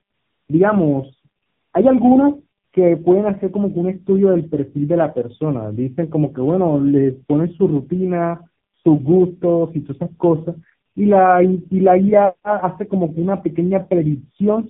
digamos, hay algunas que pueden hacer como que un estudio del perfil de la persona. Dicen como que bueno, le ponen su rutina, sus gustos y todas esas cosas, y la, i- y la IA hace como que una pequeña predicción